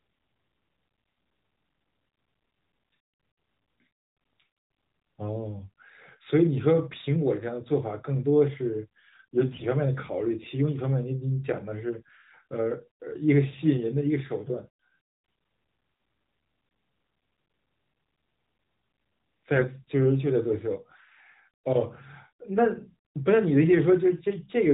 哦，所以你说苹果这样的做法更多是有几方面的考虑，其中一方面你你讲的是，呃，呃一个吸引人的一个手段，在就是就在作秀。哦，那不是你的意思是说，就是这这个